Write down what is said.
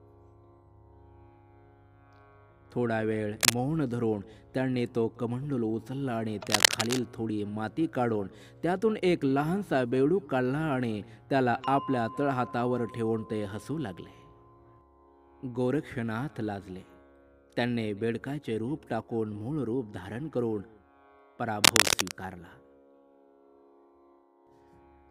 थोडा वेळ मौन धरून त्यांनी तो कमंडल उचलला आणि त्या खालील थोडी माती काढून त्यातून एक लहानसा बेडूक काढला आणि त्याला आपल्या तळहातावर ठेवून ते हसू लागले गोरक्षनाथ लाजले त्यांनी बेडकाचे रूप टाकून मूळ रूप धारण करून पराभव स्वीकारला